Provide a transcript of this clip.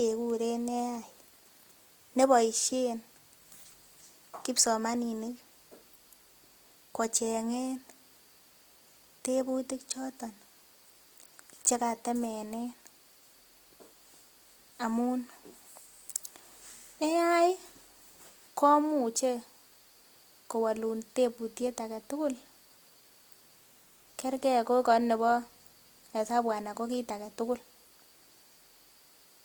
nekekuren AI neboishen kipsomaninik kochengen tebuti chotok chekatemenen amun AI komuche kowul tebutiet agetugul kerkee ngoko nepo esabu anako kit agetugul